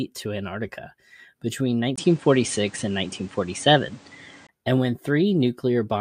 to Antarctica between 1946 and 1947, and when three nuclear